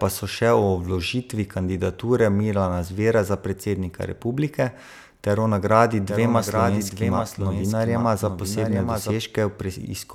pa so še o vložitvi kandidature Milana Zvera za predsednika republike ter o nagradi dvema slovenskima novinarjema za posebne dosežke v preiskovalnem